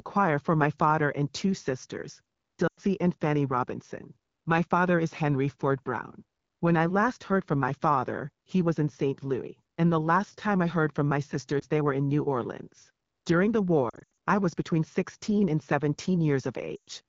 inquire for my father and two sisters, Dulcie and Fanny Robinson. My father is Henry Ford Brown. When I last heard from my father, he was in St. Louis, and the last time I heard from my sisters, they were in New Orleans. During the war, I was between 16 and 17 years of age.